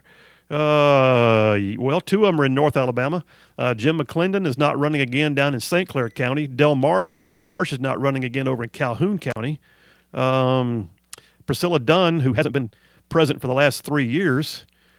Uh, well, two of them are in North Alabama. Uh, Jim McClendon is not running again down in St. Clair County. Del Marsh is not running again over in Calhoun County. Um, Priscilla Dunn, who hasn't been present for the last three years,